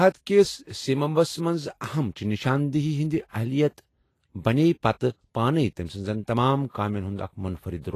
كِس سیمبِس منز اہم چِھ، نِشان دیہی ہندِ اہلِیت بنییہِ پتہٕ پانَے تمہِ سنزن تمام كامین ہُند اكھ منفرد